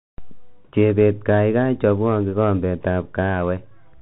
Chebet kaikai chobwo kikombetab kahawek